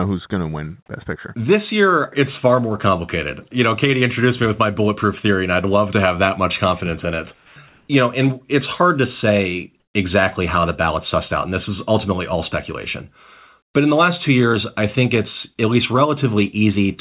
know who's going to win Best Picture. This year it's far more complicated. You know, Katie introduced me with my bulletproof theory, and I'd love to have that much confidence in it. You know, and it's hard to say exactly how the ballot's sussed out, and this is ultimately all speculation. But in the last two years, I think it's at least relatively easy to